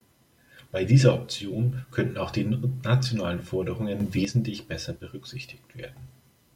Bei dieser Option könnten auch die nationalen Forderungen wesentlich besser berücksichtigt werden.